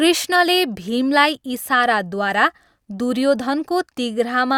कृष्णले भीमलाई इसाराद्वारा दुर्योधनको तिघ्रामा